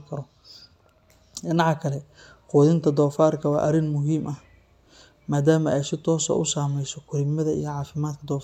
karo. Dhinaca kale, qudinta dofaarka waa arrin muhiim ah maadaama ay si toos ah u saameyso korriimada iyo caafimaadka